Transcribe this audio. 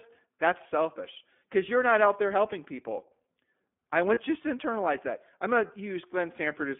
that's selfish because you're not out there helping people. I want just to internalize that. I'm going to use Glenn Sanford as